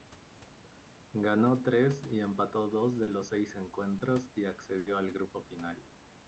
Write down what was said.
Ganó tres y empató dos de los seis encuentros y accedió al grupo final.